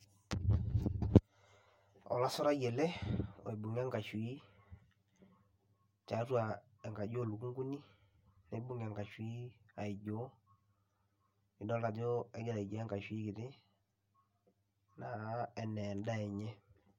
Olasurai ele oibung'a enkashui tiatua enkaji oo lukung'uni nibung' enkashui aijoo, nidolta ajo egira aijoo enkashui kiti naa enee endaa enye.